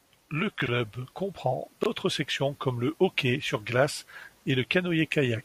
Le club comprend d'autres sections comme le Hockey sur glace et le Canoë-kayak.